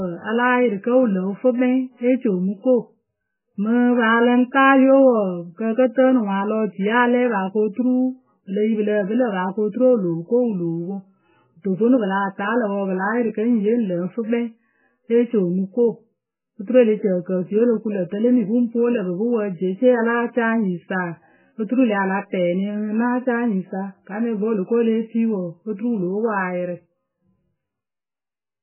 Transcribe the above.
a láa yɩrɩ kǝ́ wǝ lǝ wǝ fǝ kpɛŋ e ci o mǝ ko. Mǝŋ paa a lǝŋ taa yewe wɔɔ kɨ ǝ kǝ́ tǝǝnɨ ŋwǝ a lɔ otuiye a lɛ paa kotu pǝ le yi pǝ lǝh pɨ lǝ̈ paa ko turu o loo ko wǝ loo poŋ. Kǝto vonuŋ pǝ lah taa lǝ̈ wǝǝ pǝ láa yɩrɩ kǝ́ nyiye ŋ lǝ ŋ fǝ kpɛŋ e ci o mǝ ko. Oturu e le ci ǝ kǝ otuiye o lo ku lǝ̂ tǝ lemi pǝ ŋ pwo lǝ̂ pǝ pɨ wǝǝ jeece a láa caa nuiyǝsa? oturu lë a la tɛɛnɩ ǝŋ náa caa nyiyǝ sa gaamɛye vo o lo ko e lée fii wǝǝ, oturu wǝ lóo poŋ ayɩrɩ.